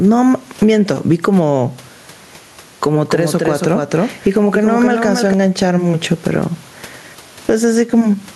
no miento, vi como, como tres o cuatro y como que no me alcanzó a enganchar mucho, pero pues así como,